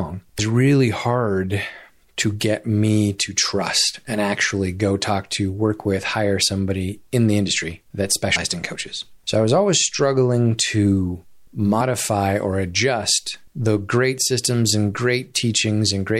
long, was really hard to get me to trust and actually go talk to, work with, hire somebody in the industry that specialized in coaches. So I was always struggling to modify or adjust the great systems and great teachings and great